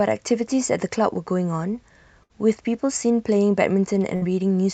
but activities at the club were going on with people seen playing badminton and reading